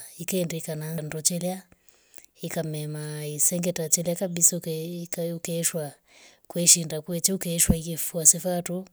ikaenda ikanansa tandu chelea ikamema isinge hata chelewa kabisa ukaii. kaikykweshwa kweshinda kwechuki kwesha yeifwa safwa to